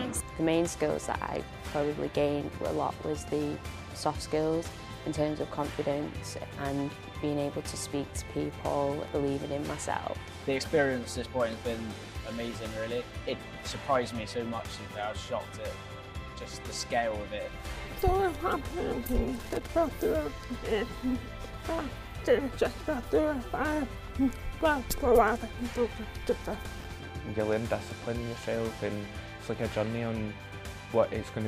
The main skills that I probably gained a lot was the soft skills in terms of confidence and being able to speak to people, believing in myself. The experience at this point has been amazing really. It surprised me so much that I was shocked at just the scale of it. So happy to talk to it. Just Gael yn discipline yourself and it's like a journey on what it's going